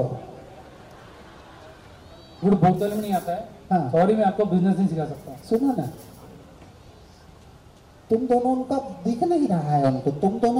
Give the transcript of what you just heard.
गुड़ बोतल में नहीं आता है हाँ सॉरी मैं आपको बिजनेस नहीं सिखा सकता सुनो ना तुम दोनों उनका दिख नहीं रहा है उनको तुम दोनों